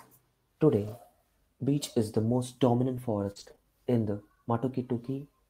Today, beech is the dominant forest in the Matukituki